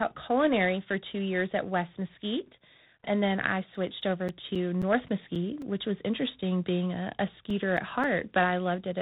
taught culinary for two years at West Mesquite. And then I switched over to North Mesquite, which was interesting being a, a skeeter at heart, but I loved it